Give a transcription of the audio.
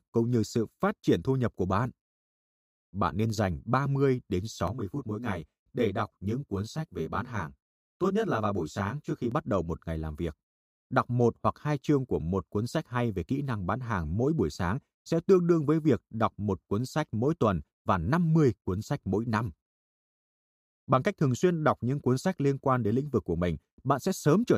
cũng như sự phát triển thu nhập của bạn. Bạn nên dành 30 đến 60 phút mỗi ngày để đọc những cuốn sách về bán hàng, tốt nhất là vào buổi sáng trước khi bắt đầu một ngày làm việc. Đọc một hoặc hai chương của một cuốn sách hay về kỹ năng bán hàng mỗi buổi sáng sẽ tương đương với việc đọc một cuốn sách mỗi tuần và 50 cuốn sách mỗi năm. Bằng cách thường xuyên đọc những cuốn sách liên quan đến lĩnh vực của mình, bạn sẽ sớm trở